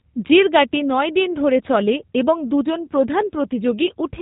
জিরগাটি নয় দিন ধরে চলে এবং দুজন প্রধান প্রতিযোগী উঠে